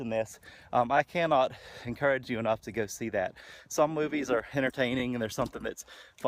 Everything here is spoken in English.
this. Um, I cannot encourage you enough to go see that. Some movies are entertaining and there's something that's